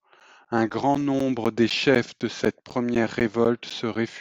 Un grand nombre des chefs de cette première révolte se